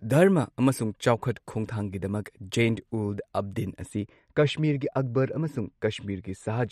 ꯙꯔꯃ ꯑꯃꯁꯨꯡ ꯆꯥꯎꯈꯠꯈꯣꯡꯊꯥꯡꯒꯤꯗꯃꯛ ꯖꯦꯟ ꯎꯜ ꯑꯕꯗꯤꯟ ꯑꯁꯤ ꯀꯥꯁꯃꯤꯔꯒꯤ ꯑꯛꯕꯔ ꯑꯃꯁꯨꯡ ꯀꯥꯁꯃꯤꯔꯒꯤ ꯁꯥꯍꯖꯥꯍꯥꯟ